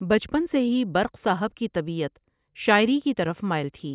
بچپن سے ہی برق صاحب کی طبیعت شاعری کی طرف مائل تھی ۔